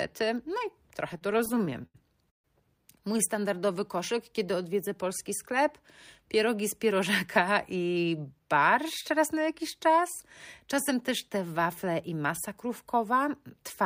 pasztety, no i trochę to rozumiem. Mój standardowy koszyk, kiedy odwiedzę polski sklep, pierogi z pierożaka i barszcz raz na jakiś czas. Czasem też te wafle i masa krówkowa,